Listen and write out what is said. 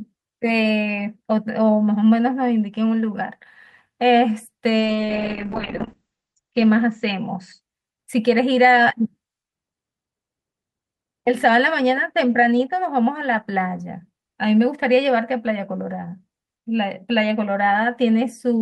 este, o, o más o menos nos indiquen un lugar. Este, bueno, ¿qué más hacemos? Si quieres ir a, El sábado en la mañana tempranito nos vamos a la playa. A mí me gustaría llevarte a Playa Colorada. La Playa Colorada tiene